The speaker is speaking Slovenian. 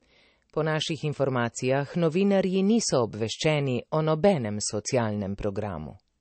Po naših informacijah novinarji niso obveščeni o nobenem socialnem programu.